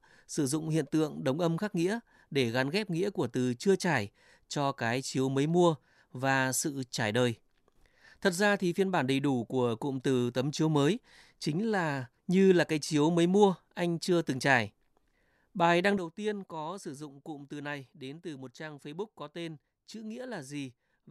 sử dụng hiện tượng đồng âm khắc nghĩa để gắn ghép nghĩa của từ chưa trải cho cái chiếu mới mua và sự trải đời. Thật ra thì phiên bản đầy đủ của cụm từ tấm chiếu mới chính là như là cái chiếu mới mua anh chưa từng trải. Bài đăng đầu tiên có sử dụng cụm từ này đến từ một trang Facebook có tên Chữ nghĩa là gì